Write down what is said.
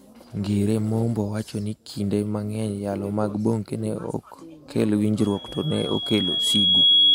Ngire Mombo wacho ni kinde mang'eny yalo mag Bonnke ne ok kel winjruok, to ne okelo sigu.